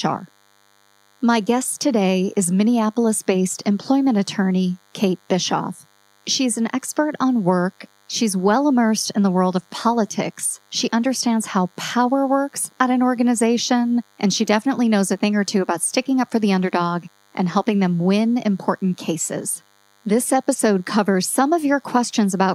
HR. My guest today is Minneapolis based employment attorney Kate Bischoff. She's an expert on work. She's well immersed in the world of politics. She understands how power works at an organization, and she definitely knows a thing or two about sticking up for the underdog and helping them win important cases. This episode covers some of your questions about